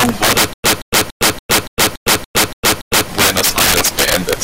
wurde Buenos Aires beendet.